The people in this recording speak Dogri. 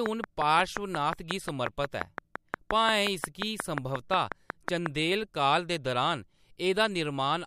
हून पार्श्वनाथ गी समर्पत ऐ, भाएं इसगी संभवतः चंदेल काल दे दुरान एह्‌‌‌दा निर्माण